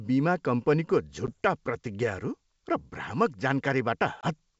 बिमा कम्पनीको झुटा प्रतिज्ञाहरू र भ्रामक जानकारीबाट हत्तु